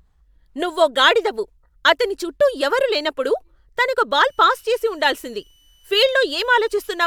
నువ్వో గాడిదవు. అతని చుట్టూ ఎవరూ లేనప్పుడు, తనకు బాల్ పాస్ చేసి ఉండాల్సింది. ఫీల్డ్లో ఏం ఆలోచిస్తున్నావు?